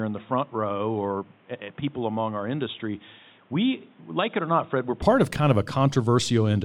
in the front row or uh, people among our industry, we like it or not, Fred, we're part of kind of a controversial